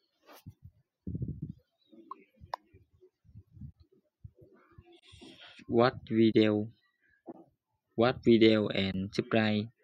watch video watch video and subscribe